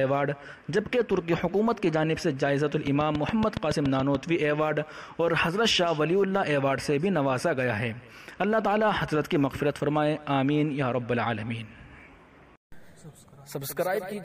award جبکہ ترکی حکومت کی جانب سے جائزت الامام محمد قاسم نانوتوی ایوارڈ اور حضرت شاہ ولی اللہ ایوارڈ سے بھی نوازا گیا ہے اللہ تعالی حضرت کی مغفرت فرمائے آمین یا رب العالمین سبسکرائب کیجئے